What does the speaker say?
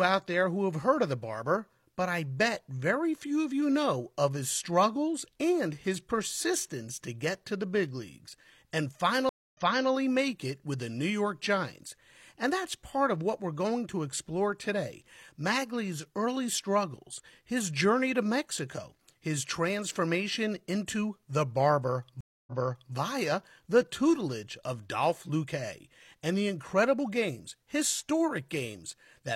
out there who have heard of the barber, but I bet very few of you know of his struggles and his persistence to get to the big leagues and finally make it with the New York Giants. And that's part of what we're going to explore today Maglie's early struggles, his journey to Mexico, his transformation into the barber via the tutelage of Dolph Luque and the incredible games, historic games, that